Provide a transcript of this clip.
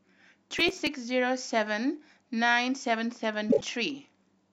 three six zero seven nine seven seven three